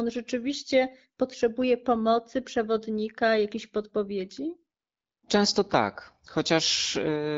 on rzeczywiście potrzebuje pomocy, przewodnika, jakiejś podpowiedzi? Często tak, chociaż y,